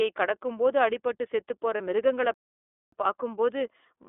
கடக்கும்போது அடிபட்டுச் செத்துப் போற மிருகங்களப் பார்க்கும்போது